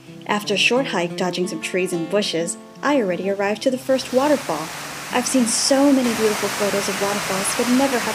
After a short hike dodging some trees and bushes, I already arrived to the first waterfall. I've seen so many beautiful photos of waterfalls, but never have